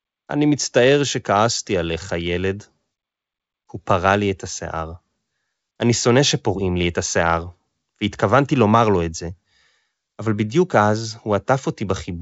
אני מצטער שכעסתי עליך, ילד. הוא פרה לי את השיער. אני שונא שפורעים לי את השיער, והתכוונתי לומר לו את זה, אבל בדיוק אז הוא עטף אותי בחיבוק